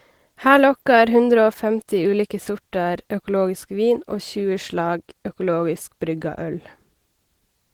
Her lokkar 150 ulike sortar økologisk vin og 20 slag økologisk brygga øl.